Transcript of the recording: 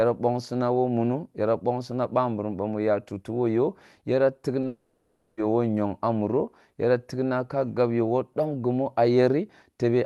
yara bongsi na wo muo yara bangsi na ba mburum bam ya tutu wo yo yara ta na yo wo ntong a muro yara tigna ta gabyo wo dom gilmu a yei tebe